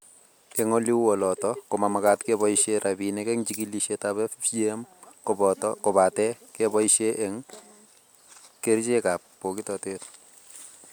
Eng oleu oloto ko mamakat keboisie rabiinik eng jikilisietab FGM kobate keboisie eng kerichekab bokitotet